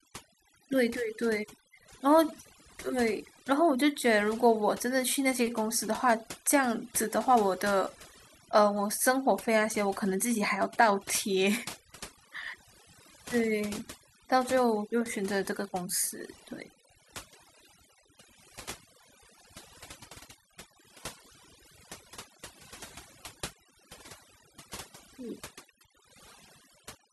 对对对，然后对，然后我就觉得，如果我真的去那些公司的话，这样子的话，我的呃，我生活费那些，我可能自己还要倒贴。对，到最后我就选择这个公司。对，嗯，